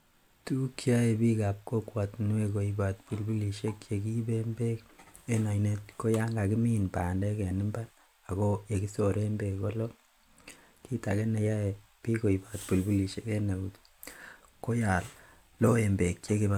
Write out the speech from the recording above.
Tuguk cheyoe biikab kokwotinwek koibot bulbulisiek chekiiben beek en oinet ko yan kakimin bandek en mbar ako yekisoren beek koloo. Kit age neyoe biik koibot bulbulisiek en eut ko yon loen beek